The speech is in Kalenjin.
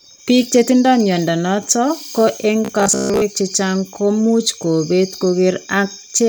Biik che tindo mnyando noton ko eng' kasarwek chechang' ko much kobet koker ak